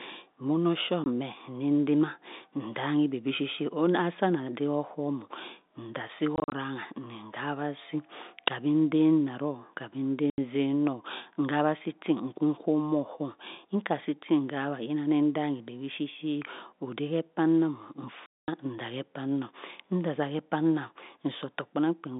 monoh shoh meh nnidima ndanghi beh bishi shi asah anah dey oham oh ndch si orangha ndihawasi kabi ndemah doh nden zain oh nguwa si ting nkukuh moh ohum nkasi ting nguwa gingh nni danghi beh bishi shi oden here kpanam onfonah ndah heh nza zah hey kpanam nsotohk kpenang kpen